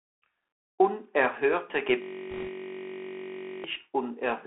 Unerhörte Gebete hoffentlich unerhört.